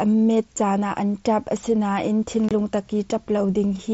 an met caan ah an ṭap, a sinain thinlung tak in ṭap lo ding hi